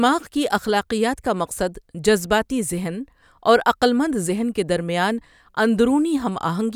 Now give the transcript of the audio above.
دماغ کی اخلاقیات کا مقصد جذباتی ذہن اور عقلمند ذہن کے درمیان اندرونی ہم آہنگی